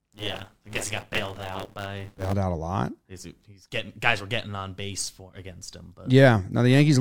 Yeah, I guess he got bailed out by bailed out a lot. He's, he's getting guys were getting on base for against him. But yeah, now the Yankees